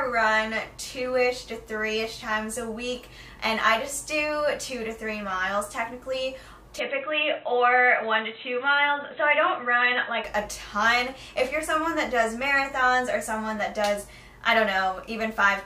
run two-ish to three-ish times a week and I just do two to three miles technically typically or one to two miles so I don't run like a ton if you're someone that does marathons or someone that does I don't know, even 5Ks